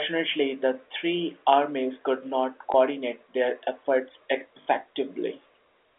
Unfortunately, the three armies could not coordinate their efforts effectively.